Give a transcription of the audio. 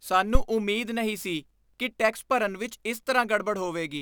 ਸਾਨੂੰ ਉਮੀਦ ਨਹੀਂ ਸੀ ਕਿ ਟੈਕਸ ਭਰਨ ਵਿਚ ਇਸ ਤਰ੍ਹਾਂ ਗੜਬੜ ਹੋਵੇਗੀ!